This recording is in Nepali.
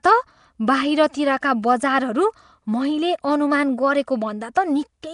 त बाहिरतिरका बजारहरू मैले अनुमान गरेको भन्दा त निकै